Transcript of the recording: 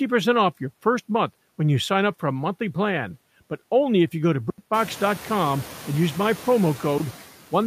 50% off your first month when you sign up for a monthly plan, but only if you go to BritBox.com and use my promo code